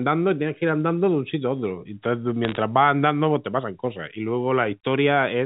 andando y tienes que ir andando de un sitio a otro. Entonces, mientras vas andando, pues te pasan cosas. Y luego la historia es